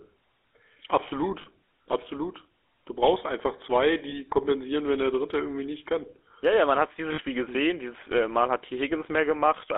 Absolut. Absolut. Du brauchst einfach zwei, die kompensieren, wenn der dritte irgendwie nicht kann. Ja, ja, man hat dieses Spiel gesehen. Mhm. Dieses äh, Mal hat T. Higgins mehr gemacht